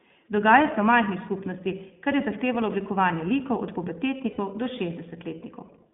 Dogaja se v majhni skupnosti, kar je zahtevalo oblikovanje likov od pubertetnikov do šestdesetletnikov.